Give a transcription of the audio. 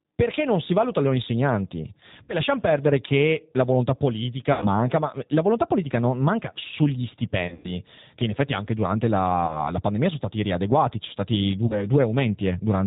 perché non si valutano gli insegnanti? lasciamo perdere che la volontà politica manca, ma la volontà politica non manca sugli stipendi, che in effetti anche durante la, la pandemia sono stati riadeguati, ci sono stati due, due aumenti eh, durante